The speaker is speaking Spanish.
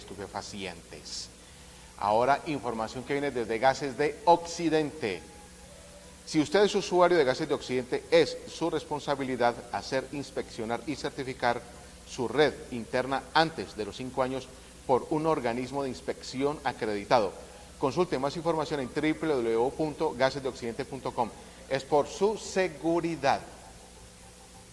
estupefacientes. Ahora información que viene desde Gases de Occidente. Si usted es usuario de Gases de Occidente, es su responsabilidad hacer inspeccionar y certificar su red interna antes de los cinco años por un organismo de inspección acreditado. Consulte más información en www.gasesdeoccidente.com. Es por su seguridad.